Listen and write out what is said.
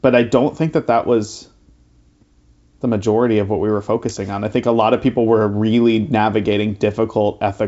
but I don't think that that was the majority of what we were focusing on. I think a lot of people were really navigating difficult